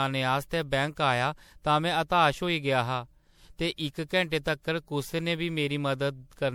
चलाने आस्तै बैंक आया तां में हताश होई गेआ हा ते इक घैंटे तक्कर कुसै ने बी मेरी मदद